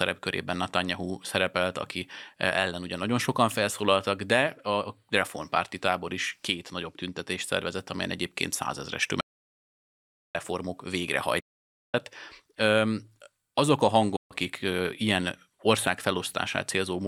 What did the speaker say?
szerepkörében Netanyahu szerepelt, aki ellen ugye nagyon sokan felszólaltak, de a reformpárti tábor is két nagyobb tüntetést szervezett, amelyen egyébként százezres tömegek reformok végrehajtása mellett azok a hangok, akik ilyen ország felosztását célzó